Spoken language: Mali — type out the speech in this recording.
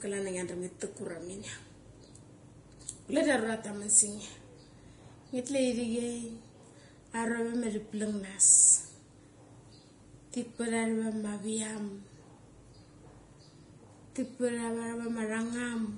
ngia daram ngi tak ia ura minia. Kule da arura tha tamen sa nge. Ngi tle iri chei arura tha we ma thi plang nas, thi pat arva ma vam, ti pat arusa ma tangam,